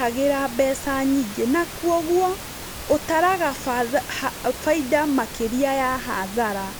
ndũrĩhagĩra mbeca nyingĩ, na koguo, ũtaraga bainda makĩria ya hathara.